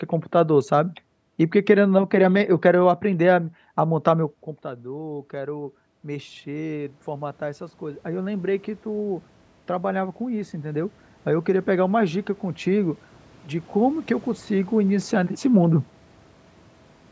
que é computador, sabe? E porque querendo ou não, eu queria me- eu quero aprender a, a montar meu computador, eu quero mexer, formatar essas coisas. Aí eu lembrei que tu trabalhava com isso, entendeu? Aí eu queria pegar uma dica contigo de como que eu consigo iniciar nesse mundo.